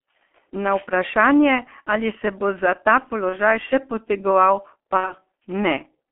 Na vprašanje, ali se bo za ta položaj še potegoval, pa: "Ne.